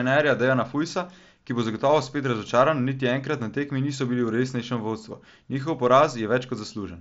trenerja Dejana Fujsa, ki bo zagotovo spet razočaran, niti enkrat na tekmi niso bili v resnejšem vodstvu, njihov poraz je več kot zaslužen.